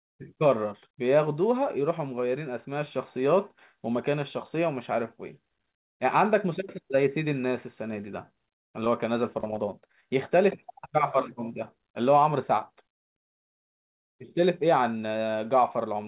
بتتكرر بياخدوها يروحوا مغيرين اسماء الشخصيات ومكان الشخصيه ومش عارف وين يعني عندك مسلسل زي سيد الناس السنة دي ده اللي هو كان نازل في رمضان يختلف عن جعفر العمدة اللي هو عمرو سعد يختلف ايه عن آه، جعفر العمدة